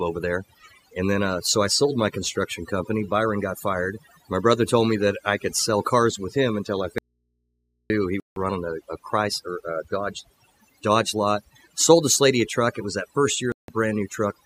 over there. And then, uh, so I sold my construction company. Byron got fired. My brother told me that I could sell cars with him until I figured do. He running a, a Chrysler, a uh, Dodge Dodge lot. Sold this lady a truck. It was that first year that brand new truck